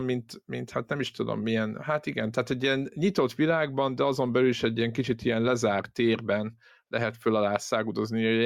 mint, mint hát nem is tudom milyen, hát igen, tehát egy ilyen nyitott világban, de azon belül is egy ilyen kicsit ilyen lezárt térben lehet föl alá szágudozni, hogy a